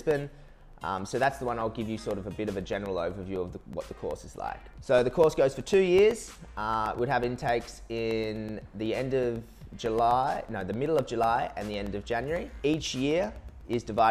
Brisbane. Um, so that's the one I'll give you sort of a bit of a general overview of the, what the course is like. So the course goes for two years. Uh, would have intakes in the end of July, no, the middle of July and the end of January. Each year is divided